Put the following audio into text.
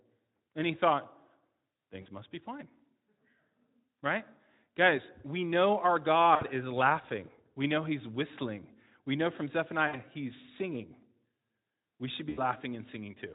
And he thought, things must be fine. Right? Guys, we know our God is laughing. We know he's whistling. We know from Zephaniah he's singing. We should be laughing and singing too,